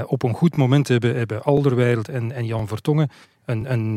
eh, op een goed moment hebben, hebben Alderweireld en, en Jan Vertongen een, een